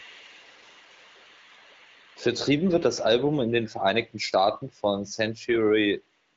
Vertrieben wird das Album in den Vereinigten Staaten von Century